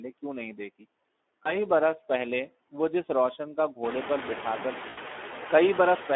کیوں نہیں دیکھی برس پہلے وہ جس روشن کا گھوڑے پر بٹھا کر کئی برس